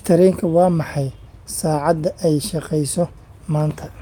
tareenka waa maxay saacadda ay shaqeyso maanta